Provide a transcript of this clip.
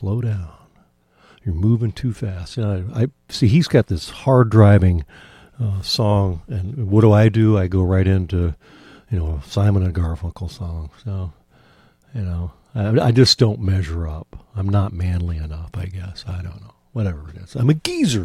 slow down. You're moving too fast. I, I, See, he's got this hard driving uh, song, and what do I do? I go right into, you know, Simon and Garfunkel song. So, you know, I, I just don't measure up. I'm not manly enough, I guess. I don't know whatever it is. I'm a geezer